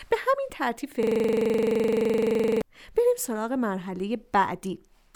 به همین ترتیب بریم سراغ مرحله بعدی